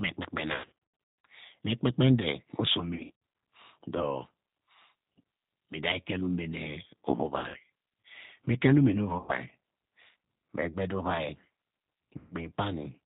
me kpepena mekpekpede oso me do me da kel omene ovuvai me kel omene ovuvai me gede ovan mekpei puni